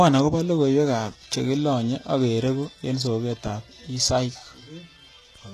agoba logoywekab chegilonye ak keregu eng sogetab hisaik